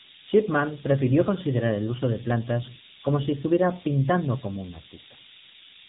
Shipman prefirió considerar el uso de plantas como "si estuviera pintando como un artista".